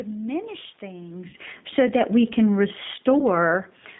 diminish things so that we can restore